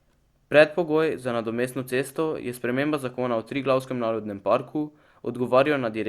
Predpogoj za nadomestno cesto je sprememba zakona o Triglavskem narodnem parku, odgovarjajo na